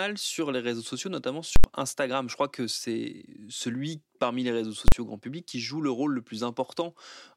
mal sur les réseaux sociaux, notamment sur Instagram. Je crois que c'est celui parmi les réseaux sociaux grand public qui joue le rôle le plus important